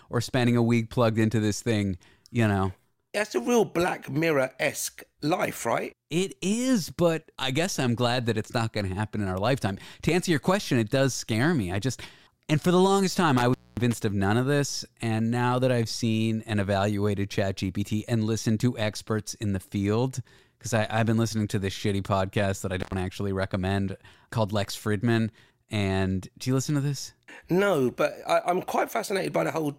or spending a week plugged into this thing, you know. That's a real Black Mirror esque life, right? It is, but I guess I'm glad that it's not going to happen in our lifetime. To answer your question, it does scare me. I just, and for the longest time, convinced of none of this. And now that I've seen and evaluated ChatGPT and listened to experts in the field, because I've been listening to this shitty podcast that I don't actually recommend called Lex Fridman. And do you listen to this? No, but I, am quite fascinated by the whole